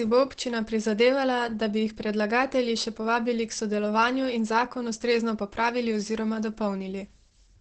si bo občina prizadevala, da bi jih predlagatelji še povabili k sodelovanju in zakon ustrezno popravili oziroma dopolnili.